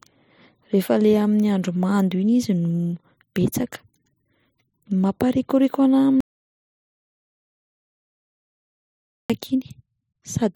rehefa le amin'ny andro mando iny izy no betsaka, ny mampaharikoriko anahy iny, sady